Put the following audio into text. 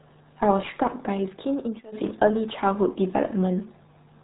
I was struck by his keen interest in early childhood development